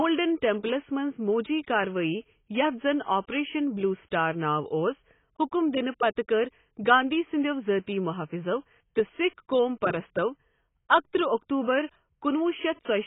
golden ٹیمپلس منٛز موجی کاروٲٮٔی یتھ زن آپریشن بلیو سٹار ناو اوس، حکم دِنہٕ پتہٕ کٔر گاندھی سنٛدٮ۪و ذٲتی محٲفِظو تہٕ سکھ قوم پرستو اکہٕ ترٕہ اکتوبر کُنہٕ وُہ شتھ ژۄیِہ